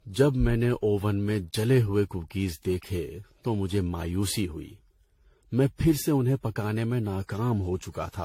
جب میں نے اوون میں جلے ہوئے کوکیز دیکھے تو مجھے مایوسی ہوئی۔ میں پھر سے انہیں پکانے میں ناکام ہو چکا